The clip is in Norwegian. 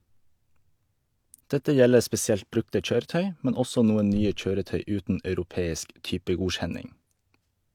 Dette gjelder spesielt brukte kjøretøy, men også noen nye kjøretøy uten europeisk typegodkjenning.